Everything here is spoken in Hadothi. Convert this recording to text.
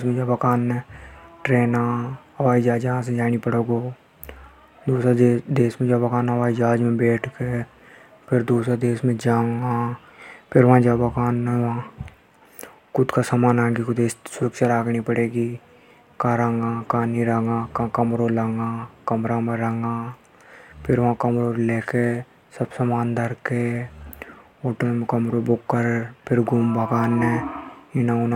जाबा काने हवाई जहाज से जाणी पड़ेगो। खुद का सामान की सुरक्षा खुद हे ही करनी पड़े गी। वा कई कई कमरों लेके सामान धर के फेर घूमबा